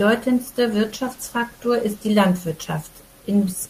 bedeutendste Wirtschaftsfaktor ist die Landwirtschaft,